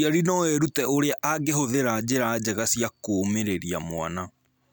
Mũciari no erute ũrĩa angĩhũthĩra njĩra njega cia kũũmĩrĩria mwana.